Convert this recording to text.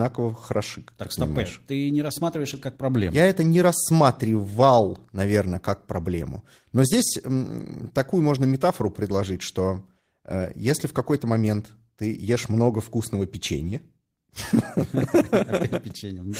одинаково хороши. Так, стоп, ты не рассматриваешь это как проблему. Я это не рассматривал, наверное, как проблему. Но здесь такую можно метафору предложить, что э, если в какой-то момент ты ешь много вкусного печенья, Опять печеньем.